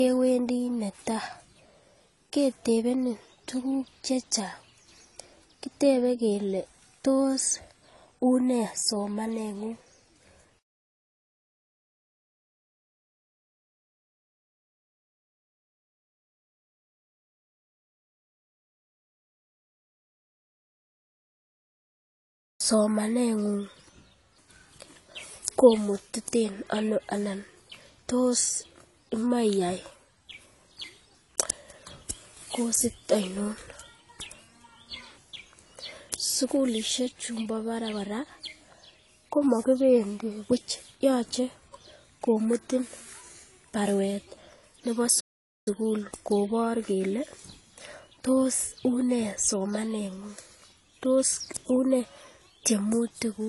kewendii netai ketepenin tukuk chechang kitebe kele tos unee somanengung somanengung komutiten ono anan tos imoche iyai kosir oinon. Sukulishek chumbo barak kora komokipendiii buch yoche komutin barwet nebo sukul kobor kele tos unee somenengung tos unee tyemutik kuku